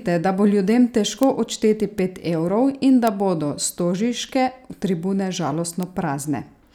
da bo ljudem težko odšteti pet evrov in da bodo stožiške tribune žalostno prazne?